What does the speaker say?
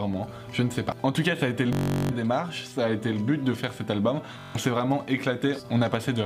je ne sais pas. En tout cas, ça a été le démarche, ça a été le but de faire cet album. On s'est vraiment éclaté, on a passé de